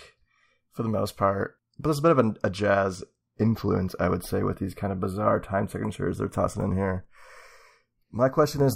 for the most part. But there's a bit of a jazz influence, I would say, with these kind of bizarre time signatures they're tossing in here. My question is